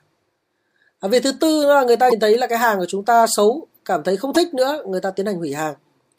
À, việc thứ tư là người ta nhìn thấy là cái hàng của chúng ta xấu, cảm thấy không thích nữa, người ta tiến hành hủy hàng.